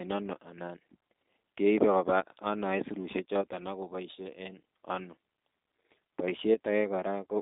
en ano ana keibe koba ano aisurusiek choton akoboisie en ano. Boisiet age kora ko